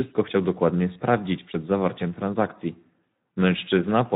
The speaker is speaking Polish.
wszystko chciał dokładnie sprawdzić przed zawarciem transakcji. Mężczyzna